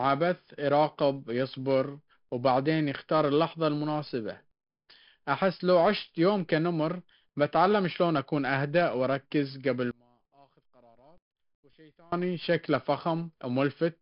عبث، يراقب، يصبر، وبعدين يختار اللحظة المناسبة. أحس لو عشت يوم كنمر، بتعلم شلون أكون أهدأ وأركز قبل ما آخذ قرارات. وشي ثاني، شكله فخم وملفت،